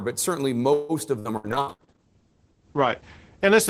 but certainly most of them are not. Right. And listen,